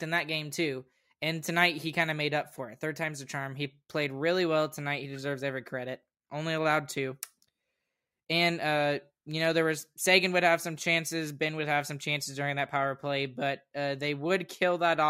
in that game too. And tonight he kind of made up for it. Third time's the charm. He played really well tonight. He deserves every credit. Only allowed two. And uh, you know, there was Seguin would have some chances, Benn would have some chances during that power play, but uh, they would kill that